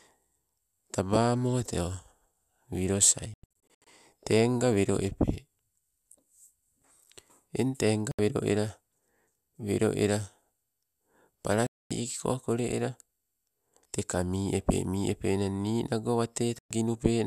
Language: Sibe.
tabamo teo welosai. Tengnga welo epee, eng te nga welo ela nelo ela palatikiko kole ela, teka mi epe, mii epe nang ninango wate tagi nupenang